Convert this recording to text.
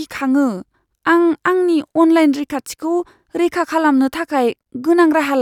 गिखाङो, आं आंनि अनलाइन रैखाथिखौ रैखा खालामनो थाखाय गोनां राहा